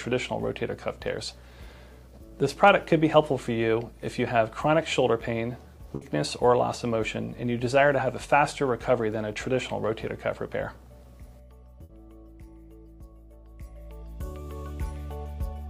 traditional rotator cuff tears. This product could be helpful for you if you have chronic shoulder pain, weakness, or loss of motion, and you desire to have a faster recovery than a traditional rotator cuff repair.